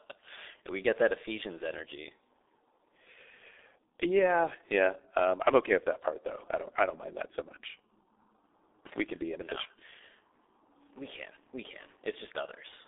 we get that Ephesians energy. Yeah, yeah. Um, I'm okay with that part though. I don't I don't mind that so much. We can be inefficient. no. We can. We can. It's just others.